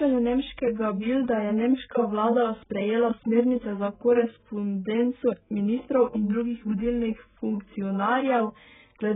nemškega Bilda je nemška vlada sprejela smernice za korespondenco ministrov in drugih vodilnih funkcionarjev glede